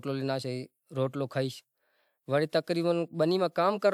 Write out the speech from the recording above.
سے پنڑ پاکستان روں ملک